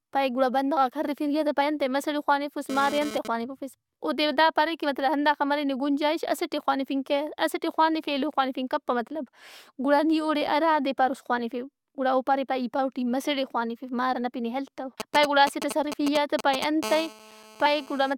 پائہہ گُڑا بندغاک ہرّفیر ای آن تہ پائہہ انتئے مسڑ ئے خوانفوس، مارئے انتئے خوانفوفیس؟ اودے او دا پارے کہ مطلب کہ ہنداخہ مرے نے گنجائش اسٹ ئے خوانفنگ کہ، اسٹ ئے خوانف ایلو ئے خوانگپہ کپہ مطلب گُڑا نی اوڑے اراد ئے پاروس خوانِفِو۔ گڑا او پارے گڑا ای پاروٹ ای مسڑئے خوانِفو، مار ئنا پن ئے ہلتو۔ پائہہ گُڑا اسٹ ئس ہرّفے ای آن تہ پائہہ انتئے؟ پائہہ گڑا مط-